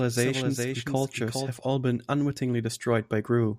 civilizations and cultures have all been unwittingly destroyed by Groo.